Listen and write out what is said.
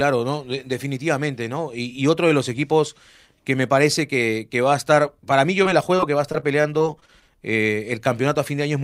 claro, ¿no? definitivamente, ¿no? Y, otro de los equipos que me parece que, va a estar, para mí yo me la juego que va a estar peleando eh, el campeonato a fin de año es